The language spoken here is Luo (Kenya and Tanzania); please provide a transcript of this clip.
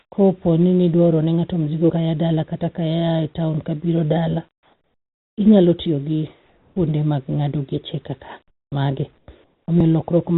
kopo nidwa oro ne ng'ato mzigo kaya dala kata ka yaa e town kabiro dala inyalo tiyo gi kuonde mag ng'ado geche ka ka magi omiyo lokruok